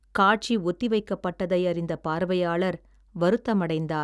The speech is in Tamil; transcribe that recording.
காட்சி ஒத்திவைக்கப்பட்டதை அறிந்த பார்வையாளர் வருத்தமடைந்தார்